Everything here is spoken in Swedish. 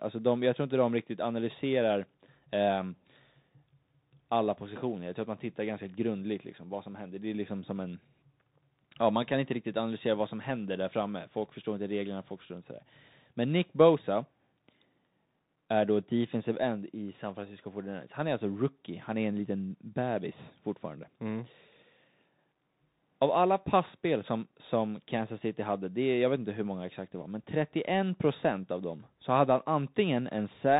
alltså de, jag tror inte de riktigt analyserar eh, alla positioner. Jag tror att man tittar ganska grundligt liksom vad som händer. Det är liksom som en... Ja, man kan inte riktigt analysera vad som händer där framme. Folk förstår inte reglerna, folk förstår inte sådär. Men Nick Bosa är då defensive end i San Francisco 49ers. Han är alltså rookie, han är en liten bebis fortfarande. Mm. Av alla passspel som, som Kansas City hade, det, jag vet inte hur många exakt det var, men 31 av dem så hade han antingen en